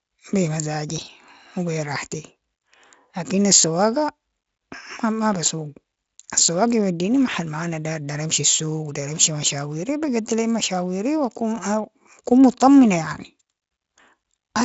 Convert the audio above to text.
بي مزاجي و براحتي لكن السواقة، ما بسوق، السواق يوديني محل ما انا دار دايرة امشي السوق، دايرة امشي مشاويري، بقضي لي مشاويري و اكون اكون مطمنة يعني،